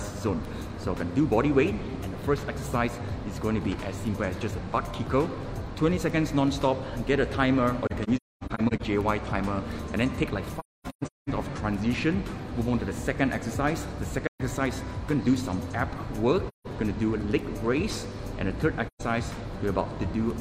rest zone. So going can do body weight, and the first exercise is going to be as simple as just a butt kicker. 20 seconds non-stop, get a timer, or you can use my timer, JY timer, and then take like 5 to 10 seconds of transition move on to the second exercise. The second exercise, we're gonna do some ab work, we're gonna do a leg raise, and the third exercise, we're about to do